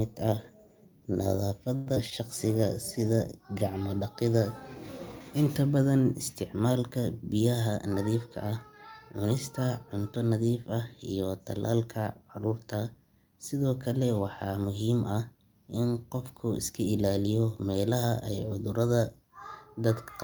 mid ah nadaafadda shakhsiga sida gacmo dhaqidda inta badan, isticmaalka biyaha nadiifka ah, cunista cunto nadiif ah, iyo tallaalka carruurta. Sidoo kale waa muhiim in qofku iska ilaaliyo meelaha ay cudurrada ka dillaacaan, iskana ilaaliyo la macaamilka dad